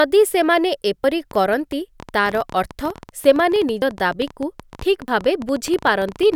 ଯଦି ସେମାନେ ଏପରି କରନ୍ତି, ତା'ର ଅର୍ଥ ସେମାନେ ନିଜ ଦାବିକୁ ଠିକ୍ ଭାବେ ବୁଝିପାରନ୍ତି